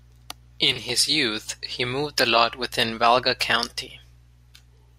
In his youth he moved a lot within Valga County.